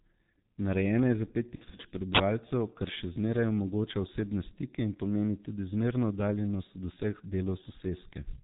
Narejena je za pet tisoč prebivalcev, kar še zmeraj omogoča osebne stike in pomeni tudi zmerno oddaljenost od vseh delov soseske.